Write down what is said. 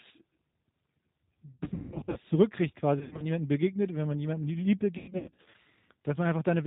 dass man auch das zurückkriegt, quasi, wenn man jemandem begegnet, wenn man jemandem lieb begegnet, dass man einfach deine